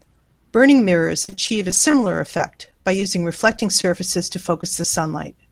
Burning mirrors achieve a similar effect by using reflecting surfaces to focus the light.